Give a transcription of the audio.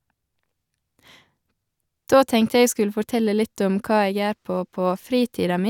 Da tenkte jeg jeg skulle fortelle litt om hva jeg gjør på på fritida